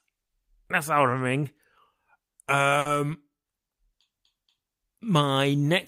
that's Elden Ring. Um, my next